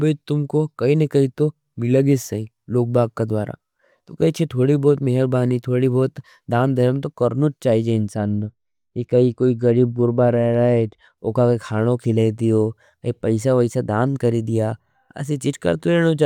तुमको कहीं ना कहीं तो मिलेगी। सही लोग बाग का दुआरा कैसे थोड़ी बहुत मेहरबानी थोड़ी बहुत दान धर्म तो करना चाहिए इंसान ने। इकाई कोई गरीब गुरबा रह रहा हज। ओ का खाना खिलाई देयो, ये पैसा वैसा दान कर दिया। ऐसी चीज करते रहनो